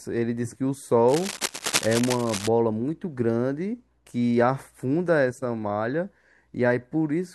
Ele disse que o Sol é uma bola muito grande que afunda essa malha, e aí por isso